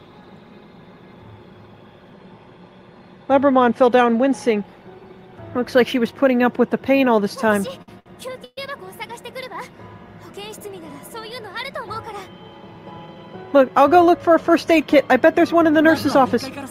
Labramon fell down wincing. Looks like she was putting up with the pain all this time. Look, I'll go look for a first aid kit. I bet there's one in the nurse's office.